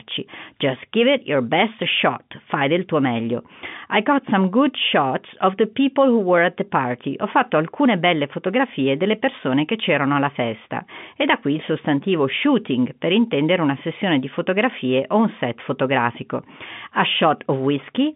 Just give it your best shot. Fai del tuo meglio. I got some good shots of the people who were at the party. Ho fatto alcune belle fotografie delle persone che c'erano alla festa. E da qui il sostantivo shooting per intendere una sessione di fotografie o un set fotografico. A shot of whiskey,